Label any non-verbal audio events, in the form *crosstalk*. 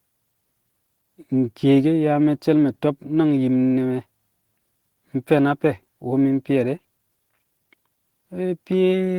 nkiye ke yaa me̱cce̱l me̱ tøb nang yim ne̱ nye̱, mfe̱ na fe̱ wu̱ mi̱ mfi̱ye̱ de̱. *hesitation* fiyel nye̱